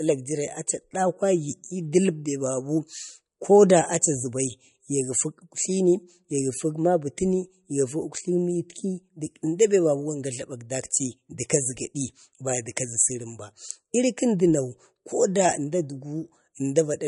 achi a dawhagi i dələp be babu ko da aci aʒu bai ya gəfu uktlini, ya gəfu mabətini, uktli metki, əmbabe babu wun ga jlaba daleci də kaʒi gade ba da kaʒi sarən ba. iri kənduno koda əmda dugu əmda va jlamək da